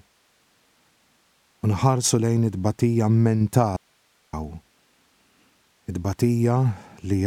Unħarsu lejn id-batija mentali tiegħu. Id-batija li